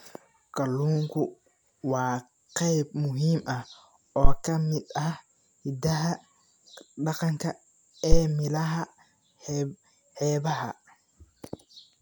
Kalluunku waa qayb muhiim ah oo ka mid ah hidaha dhaqanka ee meelaha xeebaha ah.